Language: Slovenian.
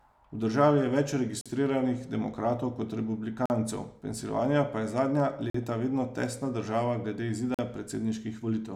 V državi je več registriranih demokratov kot republikancev, Pensilvanija pa je zadnja leta vedno tesna država glede izida predsedniških volitev.